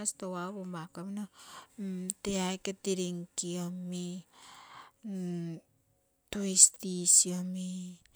store au pumpakako gemino, tee aike drink omi twisties omi,